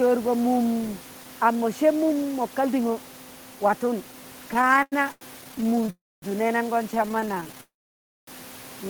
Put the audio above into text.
soorgo mum am mọ sebmu mọ Kaltungo watun ka na muju nenaṇgọ sama naṇ?